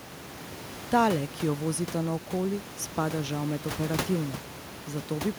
Tale, ki jo vozita naokoli, spada žal med operativne, zato bi